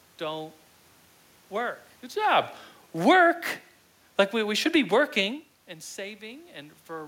don't work. Good job. Work, like we, we should be working and saving and for a